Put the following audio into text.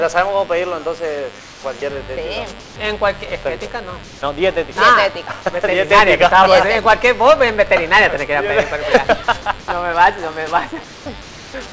ya sabemos cómo pedirlo entonces en cualquier dietética. Sí. En cualquier estética no. No, dietética. dietética. Ah, en cualquier vos en veterinaria tenés que ir a pedir para No me vayas no me vas.